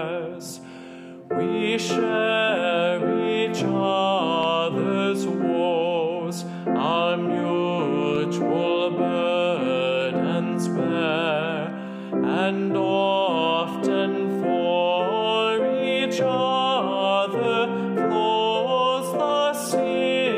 We share each other's woes, our mutual and often for each other flows the